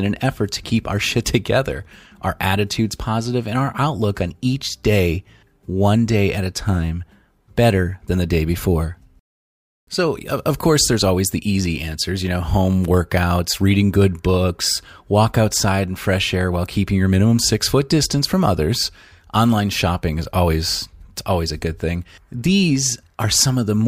in an effort to keep our shit together, our attitudes positive, and our outlook on each day, one day at a time, better than the day before. So, of course, there's always the easy answers, you know, home workouts, reading good books, walk outside in fresh air while keeping your minimum six foot distance from others. Online shopping is always it's always a good thing. These are some of the